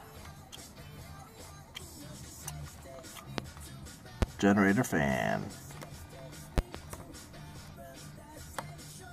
Generator fan.